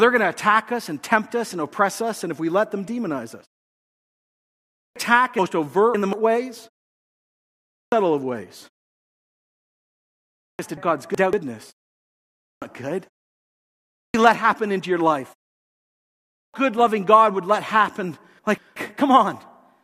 they're going to attack us and tempt us and oppress us, and if we let them, demonize us. attack in the most overt ways, and subtle of ways. us to doubt God's goodness. not good. let happen into your life. good, loving God would let happen. Like, come on.